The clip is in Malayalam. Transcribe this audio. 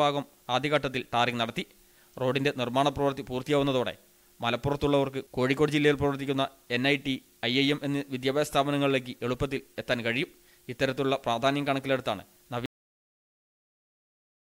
ഭാഗം ആദ്യഘട്ടത്തിൽ ടാറിംഗ് നടത്തി റോഡിൻ്റെ നിർമ്മാണ പ്രവൃത്തി പൂർത്തിയാവുന്നതോടെ മലപ്പുറത്തുള്ളവർക്ക് കോഴിക്കോട് ജില്ലയിൽ പ്രവർത്തിക്കുന്ന N I T I I M എന്നീ വിദ്യാഭ്യാസ സ്ഥാപനങ്ങളിലേക്ക് എളുപ്പത്തിൽ എത്താൻ കഴിയും ഇത്തരത്തിലുള്ള പ്രാധാന്യം കണക്കിലെടുത്താണ്